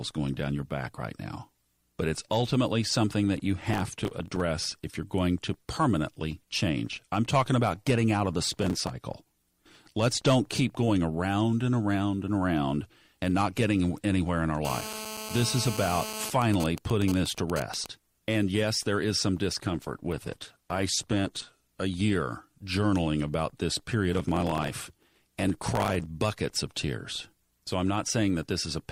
going down your back right now but it's ultimately something that you have to address if you're going to permanently change. I'm talking about getting out of the spin cycle. Let's don't keep going around and around and around and not getting anywhere in our life. This is about finally putting this to rest. And yes, there is some discomfort with it. I spent a year journaling about this period of my life and cried buckets of tears. So I'm not saying that this is a